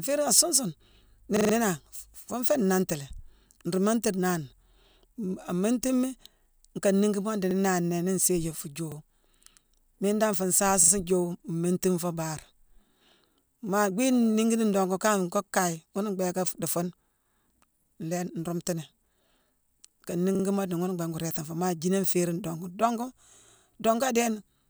Féérine asuun sune, néénangh fune féé nanghti léé. Nruu mantirnani. U-a-mantiimi nka nniigi moode dii néénangh nnéé nééne sédhiou fuu juuwu. Miine dan fuu saasi juuwu mmiinti foo baar. Maa bhii nniigini ndongu kangh ngoo kaye, ghuna mbééké dii fuune nléé-nruutu ni. Nka nnigi moodeni ghuuna mbiiké ngoo réétang foo. Maa guinée nféérine dongu. Dongu, dongu adééne